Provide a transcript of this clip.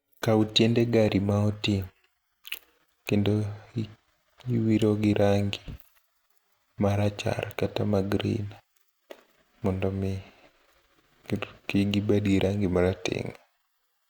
Kao tiende gari maoti, kendo iwirogi rangi marachar kata ma green mondomi kikgibedgi rangi marateng'